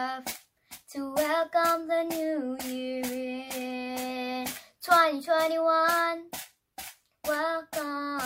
to welcome the new year in 2021. Welcome